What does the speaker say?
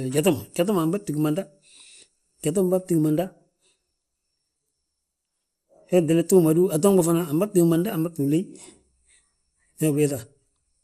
jatu, jatu ma anbabti gimanda jato mabati gimanda; Hentele atonɓa fana anbabti gimanda, anbabti uleey. Ño ubiiŧa,